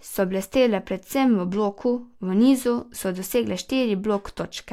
so blestele predvsem v bloku, v nizu so dosegle štiri blok točke.